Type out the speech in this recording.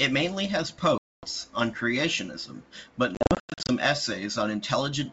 It mainly has posts, on creationism, but now has some essays on "Intelligent